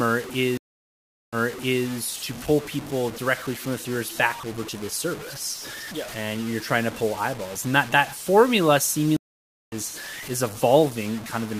is to pull people directly from the theaters back over to this service. Yeah. And you're trying to pull eyeballs. And that that formula seemingly is is evolving kind of in